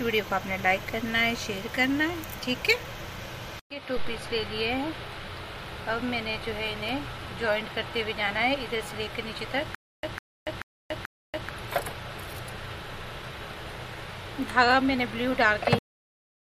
video को आपने like करना है शेयर करना है ठीक है ये टू पीस ले लिए हैं अब मैंने जो है इन्हें जॉइंट करते हुए जाना है इधर से लेकर नीचे तक धागा मैंने ब्लू डाल के ही